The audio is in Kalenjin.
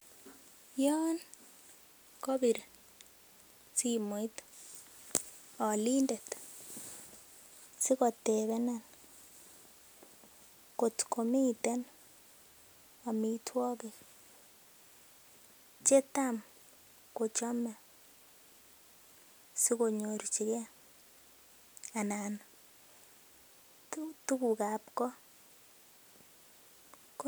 Yon kopir simoit olindet sikotepeni kotko miten omitwokik chetam kochome sikonyorchigee anan tukukab koo